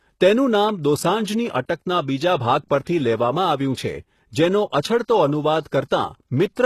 તેનું નામ દોસાંઝની અટકના બીજા ભાગ પરથી લેવામાં આવ્યું છે, જેનો અછડતો અનુવાદ કરતાં